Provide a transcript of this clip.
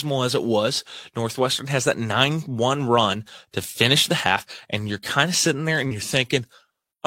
abysmal as it was, Northwestern has that 9 1 run to finish the half. And you're kind of sitting there and you're thinking,